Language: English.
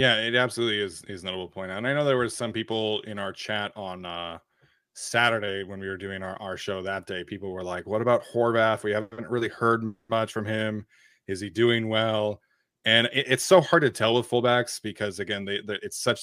Yeah, it absolutely is is notable to point out. And I know there was some people in our chat on uh, Saturday when we were doing our, our show that day. People were like, "What about Horvath? We haven't really heard much from him. Is he doing well?" And it, it's so hard to tell with fullbacks because again, they, they, it's such